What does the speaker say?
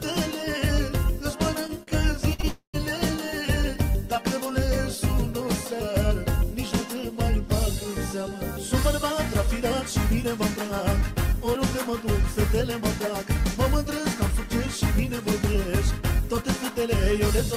fetele Îți mănâncă zilele Dacă nu le sun o seară Nici nu te mai bag în seama Sunt bărbat rafinat și bine mă îmbrac Oriunde mă duc, fetele mă plac Mă mândresc, am succes și bine vorbesc Toate fetele eu le